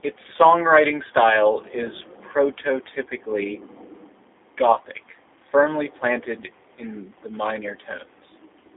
Its songwriting style is prototypically Gothic, "firmly planted in the minor tones".